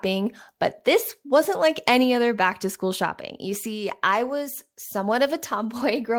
shopping, but this wasn't like any other back to school shopping. You see, I was somewhat of a tomboy